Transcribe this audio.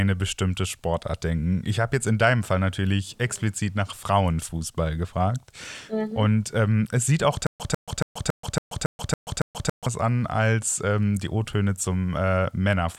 bestimmte Sportart denken. Ich habe jetzt in deinem Fall natürlich explizit nach Frauenfußball gefragt. Mhm. Und ähm, es sieht auch anders an als ähm, die O-Töne zum äh, Männerfußball,